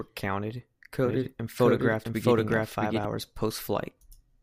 were counted, coded, and photographed beginning at five hours postflight.